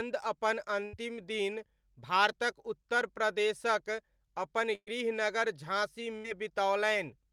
अपन अन्तिम दिन भारतक उत्तर प्रदेशक अपन गृहनगर झाँसीमे बितओलनि।